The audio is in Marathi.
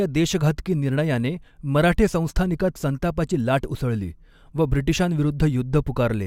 या देशघातकी निर्णयाने मराठे संस्थनिकात संतापाची लाट उसळली व ब्रिटीशांविरुद्ध युद्ध पुकारले.